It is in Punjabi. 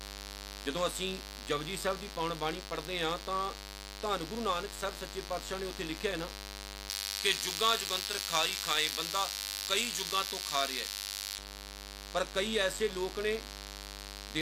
ਜਦੋਂ ਅਸੀਂ ਜਪਜੀ ਸਾਹਿਬ ਦੀ ਪਾਉਣ ਬਾਣੀ ਪੜ੍ਹਦੇ ਹਾਂ ਤਾਂ ਧੰਨ ਗੁਰੂ ਨਾਨਕ ਸਾਹਿਬ ਸੱਚੇ ਪਾਤਸ਼ਾਹ ਨੇ ਉੱਥੇ ਲਿਖਿਆ ਹੈ ਨਾ ਕਿ ਜੁਗਾਂ ਜੁਗੰਤਰ ਖਾਈ ਖਾਏ ਬੰਦਾ ਕਈ ਜੁਗਾਂ ਤੋਂ ਖਾ ਰਿਹਾ ਹੈ ਪਰ ਕਈ ਐਸੇ ਲੋਕ ਨੇ